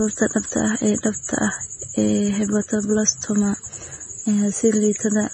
Sababta dhabta ah ee dhabta ah ee hepatoblastoma ayaa si liidata